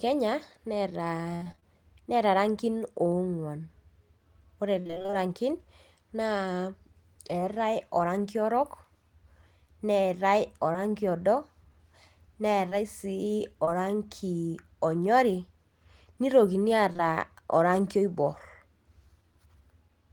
ekenya neata naake rangin onguan, ore lolo rangin naa eetae orangi orok, neatae orangi odo, neatae si orangi onyori nitokini aata orangi oibor.